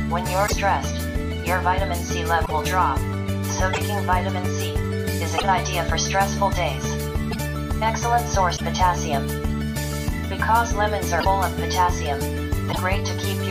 when you're stressed, your vitamin C level will drop, so taking vitamin C is a idea for stressful days. Excellent source potassium. Because lemons are full of potassium, they great to keep